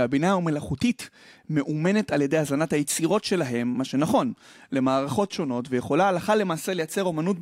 שהבינה המלאכותית מאומנת על ידי הזנת היצירות שלהם, מה שנכון, למערכות שונות ויכולה הלכה למעשה לייצר אמנות